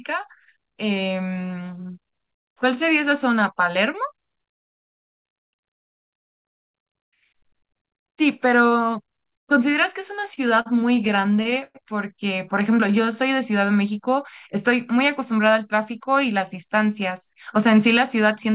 Em, ¿cuál sería esa zona? ¿Palermo? Sí, pero ¿consideras que es una ciudad muy grande? Porque, por ejemplo, yo soy de Ciudad de México, estoy muy acostumbrada al tráfico y las distancias. O sea, en sí la ciudad siento